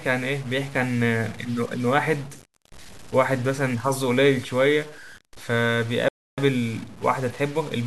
عن ايه بيحكي عن آه، انه ان واحد واحد مثلا حظه قليل شوية فبيقابل واحدة تحبه